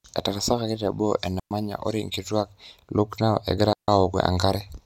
Etarasakaki teboo enemanya ore nkituak Lucknow egira awoku enkare.